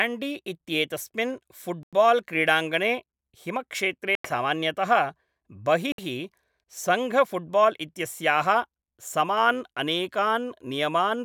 bandy इत्येतस्मिन् football क्रीडाङ्गणे हिमक्षेत्रे सामान्यतः बहिः सङ्घफुट्बाल् इत्यस्याः समान् अनेकान् नियमान्